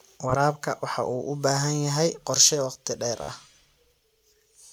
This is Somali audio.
Waraabka waxa uu u baahan yahay qorshe wakhti dheer ah.